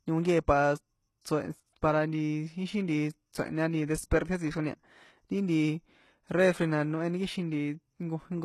jnko nkehe pa tso para ixi nti tsoe̱hña desperdiciar tsixro ni a ni ti nti refri na noheni kixin nti jnkojnko